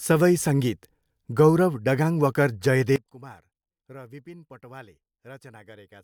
सबै सङ्गीत गौरव डगाङ्वकर जयदेव कुमार र विपिन पटवाले रचना गरेका